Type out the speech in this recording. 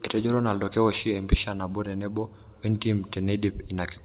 Etejo Ronaldo ,kewoshi empisha nabo tenebo wentim teneidip ina